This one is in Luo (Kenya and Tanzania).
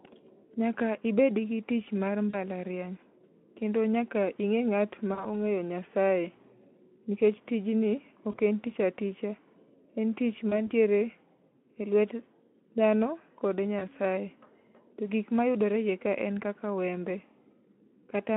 Nyaka ibed gi tich mar mbalariany. Kendo nyaka ibed ng'at ma ong'eyo Nyasaye. Nikech tijni ok en tich aticha. En tich mantiere elwet dhano kod nyasaye. To gik ma yudore kae gin kaka wembe kata